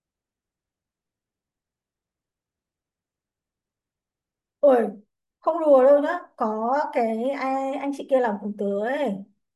ôi không đùa đâu nhá có cái ai, anh chị kia làm cùng tớ ấy